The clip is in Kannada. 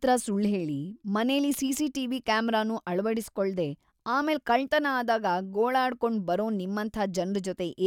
ಸುಳ್ಳ್ ಹೇಳಿ, ಮನೆಲಿ ಸಿ.ಸಿ.ಟಿ.ವಿ. ಕ್ಯಾಮೆರಾನೂ ಅಳವಡಿಸ್ಕೊಳ್ದೇ ಆಮೇಲ್ ಕಳ್ತನ ಆದಾಗ ಗೋಳಾಡ್ಕೊಂಡ್‌ ಬರೋ ನಿಮ್ಮಂಥ ಜನ್ರ್‌ ಜೊತೆ